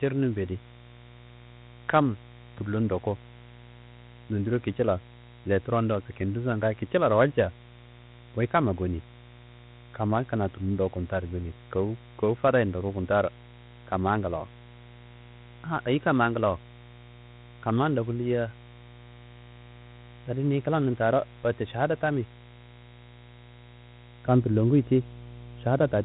njirnumbedi kam tullo ndoku nondiro kicila letirommndoso, kindiso, ngayi kicilaro walcia wuyi kamma goniyi. Kamma kuna tullo ndoku kunta adi goniyi kowu kowu fadaye ndoku kuntaro kamma ngilawu. An eyi kamma ngilawo? Kamma ndoku liya adi niyi klanum taro wette šahadaa tami. Kan tullonguyi ti šahada ta